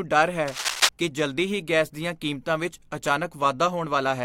ਡਰ ਹੈ ਕਿ ਜਲਦੀ ਹੀ ਗੈਸ ਦੀਆਂ ਕੀਮਤਾਂ ਵਿੱਚ ਅਚਾਨਕ ਵਾਧਾ ਹੋਣ ਵਾਲਾ